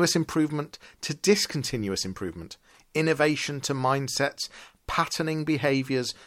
improvement to discontinuous improvement, innovation to mindsets, patterning behaviours